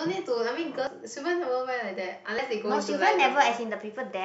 need to I mean girls Sylvia never wear like that unless they go into like the